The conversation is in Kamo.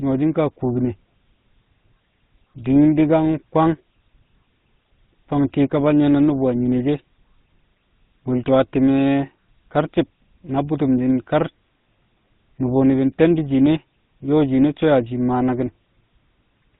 nyu̱wo̱shi̱ nkaa kubine di̱- di̱ ka nkwang fang ti̱i̱ kabal nye̱ na ni̱bi̱ a nyine she̱ bu̱lto̱ a ti̱me̱ karci̱b na bu̱tu̱mshi̱n kar, nu̱bu̱ ni̱bi̱ nte̱ndi̱ shiine, nyo̱o̱ shiine so̱ yaa shii maa naki̱n